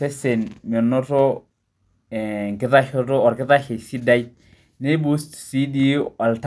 osesen menoto nkitashoto, olkitashe sidai, neibust si dii oltau